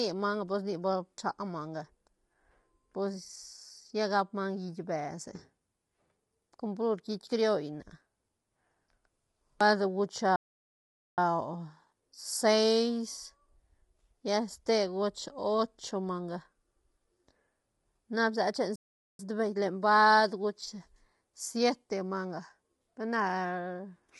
manga pues ni babcha manga pues lla gap manga hiit bese com pur hiit crioll nea guch seis lla ste guch ocho manga na bsela chen sutbeï len baad guch siete manga pe na